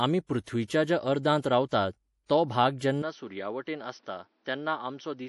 आमी पृथ्वीच्या ज्या अर्दांत रावतात, तो भाग जेन्ना सुर्यावटेन आसता, तेन्ना आमचो